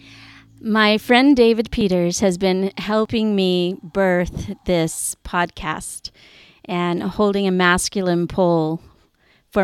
My friend David Peters has been helping me birth this podcast and holding a masculine pole for